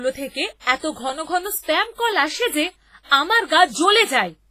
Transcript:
থেকে, এতো ঘন ঘন স্প্যাম কল আসে যে আমার গা জ্বলে যায়!